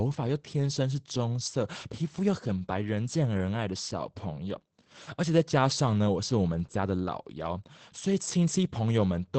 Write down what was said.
发又天生是棕色，皮肤又很白，人见人爱的小朋友。而且再加上呢，我是我们家的老幺，所以亲戚朋友们都